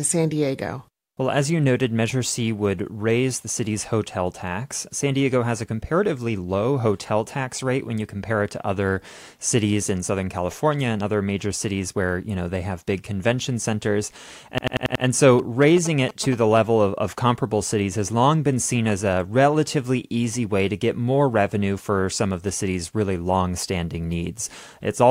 San Diego? Well, as you noted, Measure C would raise the city's hotel tax. San Diego has a comparatively low hotel tax rate when you compare it to other cities in Southern California and other major cities where, you know, they have big convention centers. And so raising it to the level of, of comparable cities has long been seen as a relatively easy way to get more revenue for some of the city's really long standing needs. It's